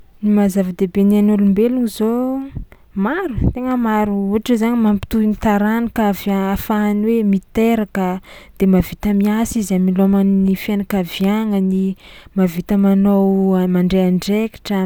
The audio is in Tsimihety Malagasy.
Ny maha-zava-dehibe ny ain'olombelogno zao maro tegna maro ohatra zany mampitohy ny taranaka avy a- ahafahany hoe miteraka de mahavita miasa izy amiloamany ny fianakaviàgnany, mahavita manao a- mandray andraikitra